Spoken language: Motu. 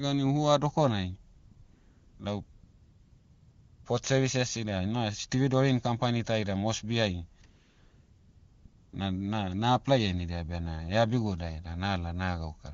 lagani hua dokonai, lau, port services ida na stevedoring company ta ida mosbi'ai, na- na- na apply henidia bena eabigu dae da nala naha gaukara.